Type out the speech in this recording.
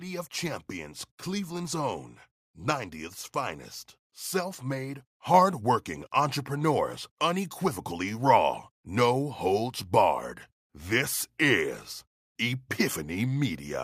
of Champions, Cleveland's own, 90th's finest. Self made, hard working entrepreneurs, unequivocally raw, no holds barred. This is Epiphany Media.